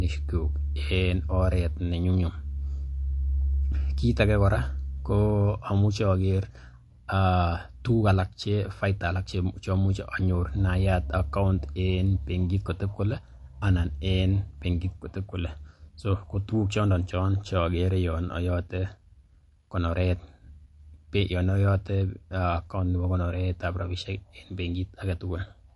kyuk en oret ne nyumnyum. Kit age kora amuchi ogere tuguk alak anan faida che imuch anyor inayat account en bengit koteb kole anan en bengit koteb kole. So ko tuguk chondon che ogere yon ayote account nebo konoret ab rabishek en bengit age tugul.